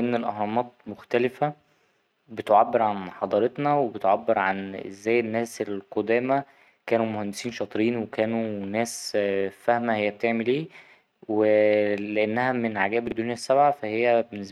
لأن الأهرامات مختلفة بتعبر عن حضارتنا وبتعبر عن ازاي الناس القدامى كانوا مهندسين شاطرين وكانوا ناس فاهمة هي بتعمل ايه و لأنها من عجائب الدنيا السبعة فا هي